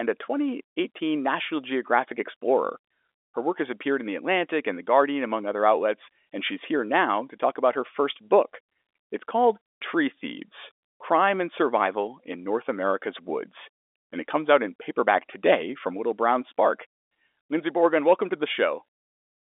and a 2018 National Geographic Explorer. Her work has appeared in The Atlantic and The Guardian, among other outlets, and she's here now to talk about her first book. It's called Tree Thieves Crime and Survival in North America's Woods and it comes out in paperback today from Little Brown Spark. Lyndsie Bourgon, welcome to the show.